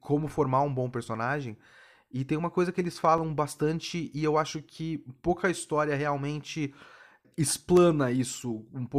como formar um bom personagem e tem uma coisa que eles falam bastante, e eu acho que pouca história realmente explana isso um pouco